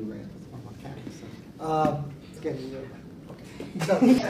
rant. I'm on camera, so. Uh, again, you know, okay. So the